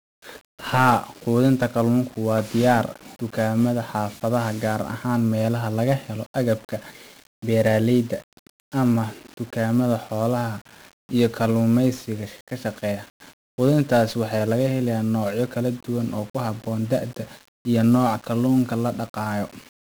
Haa, quudinta kalluunka waa diyaar dukaamada xaafadaha, gaar ahaan meelaha laga helo agabka beeralayda ama dukaamada xoolaha iyo kalluumeysiga ku shaqeeya. Quudintaas waxaa laga heli karaa noocyo kala duwan oo ku habboon da'da iyo nooca kalluunka la dhaqanayo.